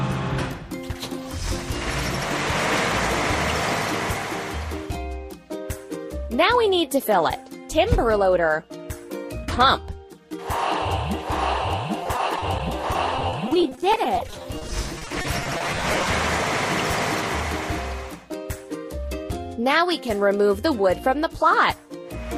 Now we need to fill it. Timber loader pump. We did it! Now we can remove the wood from the plot.